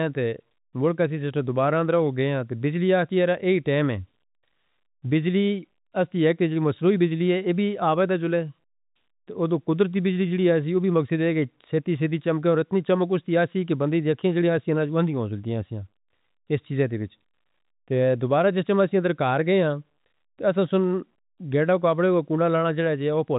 ہیں تے بھول کرسی۔ جس ٹائم دوبارہ اندر ہو گئے ہیں تے بجلی آتھی ہے ایہ ٹائم ہے بجلی اس دی ایک تیسری مصروعی بجلی ہے یہ بھی آبادی دا جلہ ہے تو قدرتی بجلی جڑی ہے اسی وہ بھی مقصد ہے کہ سیدھی سیدھی چمکے اور اتنی چمکستی آسے کی بندے دی آنکھیں جڑی آسے انازوں اندھی ہو سکتی ہیں۔ اس چیزیں دے وچ دوبارہ جس ٹائم آسیں اندر کار گئے ہیں تے اساں سن گینڈا کوپڑے کو کونا لانا جڑا جئے وہ بھول